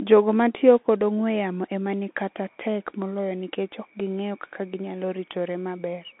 Jogo matio kod ong'we yamo ema nikata tek moloyo nikech okging'eyo kaka ginyalo ritore maber.